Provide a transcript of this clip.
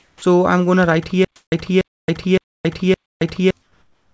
so i'm gonna write here